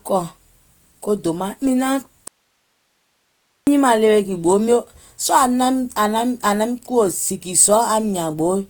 kɔ̀ dòmaŋ, mìŋ naŋ nyimààŋ ɗèkìì gboo mio, sɔɔ̀ à naim ȧ naim à naim kùwò zìkìzɔ aim hìàŋ gbooì,